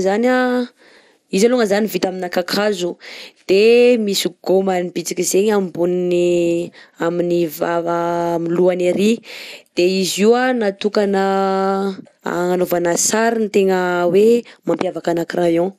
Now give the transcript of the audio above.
zany izy alongany zany vita amina kakazo, de misy gomany bitika zegny ambony amin'ny vava amin'ny lohany arÿ, de izy io an natokana agnanovana sary ny tegna hoe mampiavakana crayon.